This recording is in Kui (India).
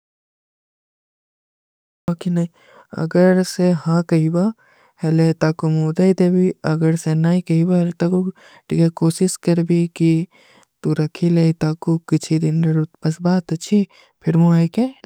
ପୂଛ କୀ ନହୀଂ, ଅଗର ସେ ହାଂ କହୀବା, ଅଲେ ତାକୋ ମୁଝେ ଦେଵୀ, ଅଗର ସେ ନହୀଂ କହୀବା, ଅଲେ ତାକୋ କୋସିସ କର ଭୀ କି ତୋ ରଖୀ ଲେ, ତାକୋ କିଛୀ ଦିନ ରୁଟ ପସ ବାତ ଚୀ, ଫିର ମୁଝେ କେ